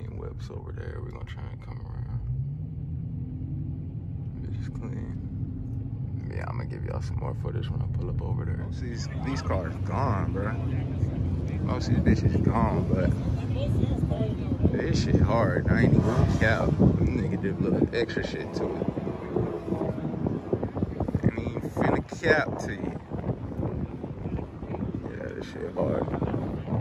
whips over there. we gonna try and come around. Bitch clean. Yeah, I'm gonna give y'all some more footage when I pull up over there. these cars gone, bro. Most of these bitches gone, but this shit hard. I ain't even going Nigga did a little extra shit to it. ain't even finna cap to you. Yeah, this shit hard.